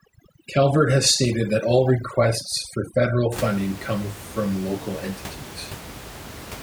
Calvert has stated that all requests for federal funding come from local entities.